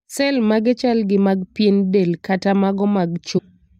sel mage chal gi mag pien del kata mago mag